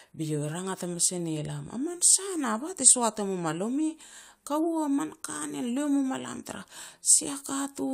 Be iau rangat hamas e ne lam, "A min sa nah bah te soat e mum a lomi", "kaua, a min kanen lu mum a lam tara sia katun,